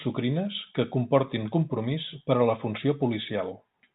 exocrines que comportin compromís per a la funció policial.